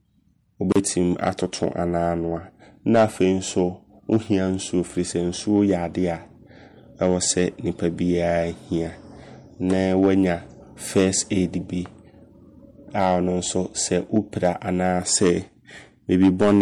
wobɛtim atoto anaa anoa. Na afei nso wohia nsuo firi sɛnsuo yɛ adea ɛwɔ sɛ nnipa biaa hia. Ne woanya first aid bia ɔno nso sɛ wopira anaasɛ bibi